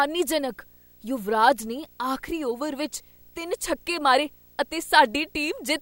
ਹੈਰਾਨੀਜਨਕ! ਯੁਵਰਾਜ ਨੇ ਆਖ਼ਰੀ ਓਵਰ ਵਿੱਚ ਤਿੰਨ ਛੱਕੇ ਮਾਰੇ ਅਤੇ ਸਾਡੀ ਟੀਮ ਜਿੱਤ